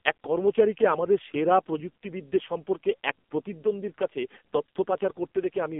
এক কর্মচারীকে আমাদের সেরা প্রযুক্তিবিদদের সম্পর্কে এক প্রতিদ্বন্দ্বীর কাছে তথ্য পাচার করতে দেখে আমি